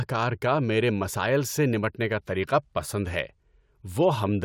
کار کا میرے مسائل سے نمٹنے کا طریقہ پسند ہے۔ وہ